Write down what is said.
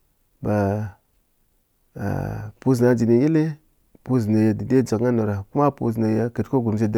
be pus ne yi gha ji ndɨl yil, pus ne ye dɨde jikɨ ghán ɗoɗa kuma be pus ne ye kɨt kɨne gurm cedɨr